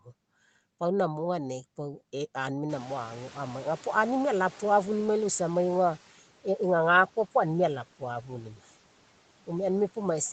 Pau namo ganinagai ga puo aunimai alapuafinimai loisamai eh gako puo aunimai alapuafinimai, gome aunimai epomaisai